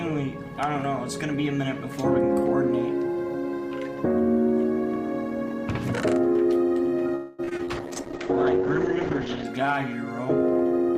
genuinely, I don't know, it's gonna be a minute before we can coordinate. Like, Grim Reaper's just got here, bro.